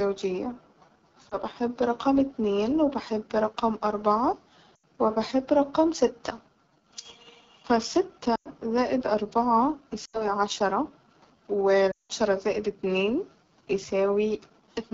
الزوجية فبحب رقم اتنين وبحب رقم أربعة وبحب رقم ستة ف ستة زائد أربعة يساوي عشرة و العشرة زائد اتنين يساوي